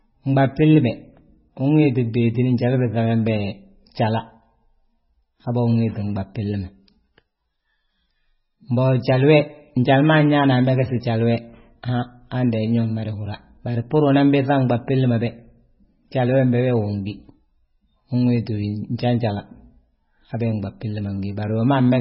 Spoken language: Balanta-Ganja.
Nɓab billi be, unwéeti bwéetini njali ma ubiiŧa bembe jala, habe unwéeti nɓab billi ma. Mbo jali we, njali ma anyaa hana amegesi jali we, han hande ño mada húra. Bari bbúr unan biiŧa nɓab billi ma be, jali wembe wee wi win gíyi. Unwéeti wi njan jala, habe nɓab billi ma ngíyi, bari wi ma